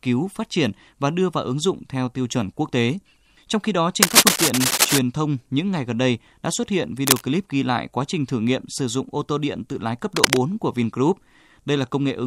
cứu, phát triển và đưa vào ứng dụng theo tiêu chuẩn quốc tế. Trong khi đó, trên các phương tiện truyền thông những ngày gần đây đã xuất hiện video clip ghi lại quá trình thử nghiệm sử dụng ô tô điện tự lái cấp độ 4 của Vingroup. Đây là công nghệ ứng